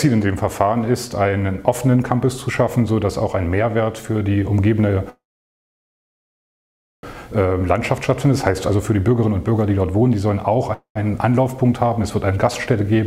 Ziel in dem Verfahren ist, einen offenen Campus zu schaffen, sodass auch ein Mehrwert für die umgebende ähm, Landschaft stattfindet. Das heißt also für die Bürgerinnen und Bürger, die dort wohnen, die sollen auch einen Anlaufpunkt haben. Es wird eine Gaststätte geben,